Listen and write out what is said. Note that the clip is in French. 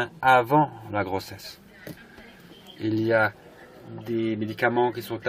avant la grossesse. Il y a des médicaments qui sont